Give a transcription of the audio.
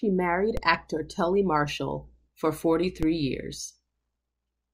married actor Tully Marshall for forty-three years.